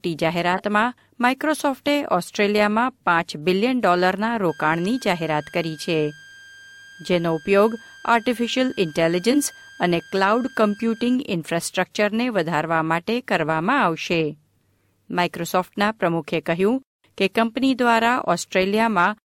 મોટી જાહેરાતમાં માઇક્રોસોફ્ટે ઓસ્ટ્રેલિયામાં પાંચ બિલિયન ડોલરના રોકાણની જાહેરાત કરી છે જેનો ઉપયોગ આર્ટિફિશિયલ ઇન્ટેલિજન્સ અને ક્લાઉડ કમ્પ્યુટિંગ ઇન્ફ્રાસ્ટ્રક્ચરને વધારવા માટે કરવામાં આવશે માઇક્રોસોફ્ટના પ્રમુખે કહ્યું કે કંપની દ્વારા ઓસ્ટ્રેલિયામાં